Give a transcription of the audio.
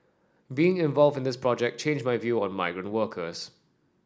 being involved in this project changed my view on migrant workers